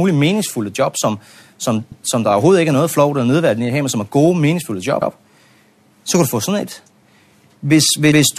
mulige meningsfulde job, som, som, som der overhovedet ikke er noget flot eller nedværdigt i, men som er gode, meningsfulde job. Så kan du få sådan et. Hvis, hvis du